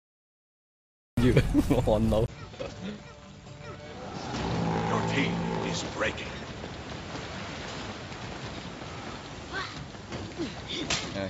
on you. oh no. Your team is breaking. Yeah,